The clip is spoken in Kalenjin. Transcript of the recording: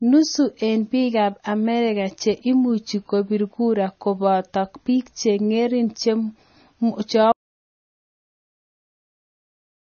Nusu eng' piik ap amerika che imuchi kopir kura kopate piik che ng'ering'